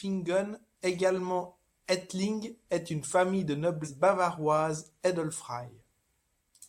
également Ettling, est une famille de noblesse bavaroise edelfrei.